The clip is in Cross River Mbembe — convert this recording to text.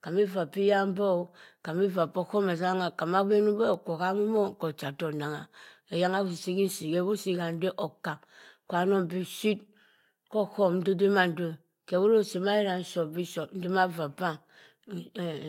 Khami vaa poyan boh o, khami vaa poh oghom esengha, khoma benibeh okwo oharim oh kho achafok nnangha eyangha osisi hinsii. Ham ndeh aka kwa anong bishit kho aghom ndede mando e khe ira osii madi nshop beh shop ntima vaa pam